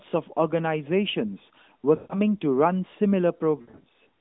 of organisations were coming to run similar programmes